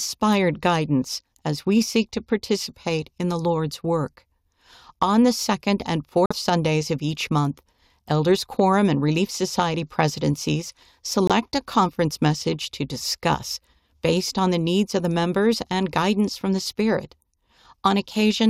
inspired guidance as we seek to participate in the Lord's work. On the second and fourth Sundays of each month, Elders Quorum and Relief Society presidencies select a conference message to discuss based on the needs of the members and guidance from the Spirit. On occasion,